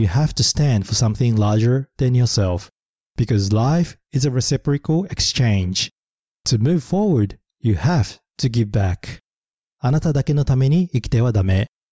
you have to stand for something larger than yourself because life is a reciprocal exchange. To move forward, you have to give back. あなただけのために生きてはダメ。